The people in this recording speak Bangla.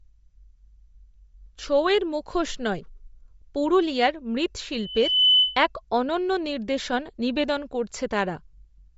ছৌয়ের মুখোশ নয়, পুরুলিয়ার মৃ্ৎশিল্পের, এক, অনন্য নির্দশন নিবেদন করছে তারা